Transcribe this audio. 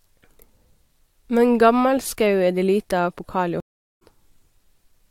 - Men gammalskau er det lite av på Karl